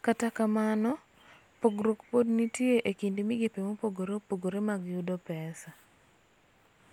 Kata kamano, pogruok pod nitie e kind migepe mopogore opogore mag yudo pesa